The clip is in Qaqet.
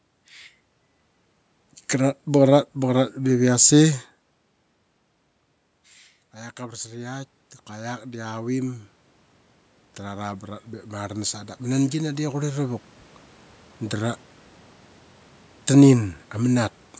karat ba qarat bev yase kua yak kavarl sat aa yaitdap kua ayaviim. Tarara ba rarat bep marlanas aa. Dap ma nangina de qurkira vuk daranin ama nat